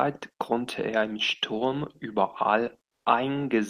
konnte er im Sturm überall eingesetzt